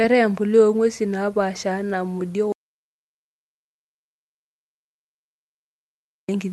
Keetae empuliya oong'uesi naapasha enaa; modiok lenkitejo